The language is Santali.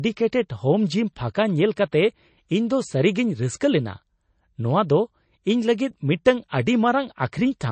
ᱰᱮᱰᱤᱠᱮᱴᱮᱰ ᱦᱳᱢ ᱡᱤᱢ ᱯᱷᱟᱸᱠᱟ ᱧᱮᱞ ᱠᱟᱛᱮ ᱤᱧᱫᱚ ᱥᱟᱹᱨᱤᱜᱤᱧ ᱨᱟᱹᱥᱠᱟᱹ ᱞᱮᱱᱟ ᱼ ᱱᱚᱶᱟ ᱫᱚ ᱤᱧ ᱞᱟᱹᱜᱤᱫ ᱢᱤᱫᱴᱟᱝ ᱟᱹᱰᱤ ᱢᱟᱨᱟᱝ ᱟᱹᱠᱷᱨᱤᱧ ᱴᱷᱟᱣ